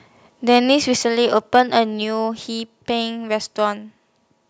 Dezzie recently opened A New Hee Pan Restaurant